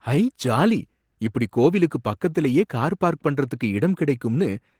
ஐ jolly! இப்படி கோவிலுக்கு பக்கத்துலயே கார் பார்க் பண்றதுக்கு இடம் கிடைக்கும்னு